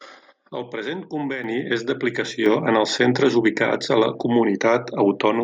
El present conveni és d'aplicació en els centres ubicats a la Comunitat Autònoma